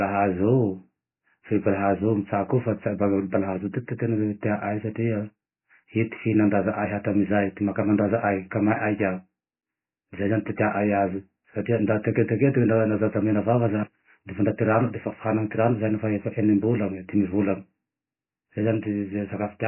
balahazo. Fe balahazo ama tsako io fa, balahazo io tetetetehanay io tea ay satria i ty fihinan-drazaay hatramizay. Ty makaman-draza ay kamaaiky agne. Zay zane ty tiaay aze satry ndra ty kedekedeky ndra zaza mena vava, de fa ty ranony, de fa fahana ty ranony lafa faha enim-bolany na dimy volany. Zay zane ty sakafo